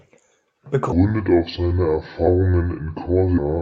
Begründet auf seine Erfahrungen in Korsika,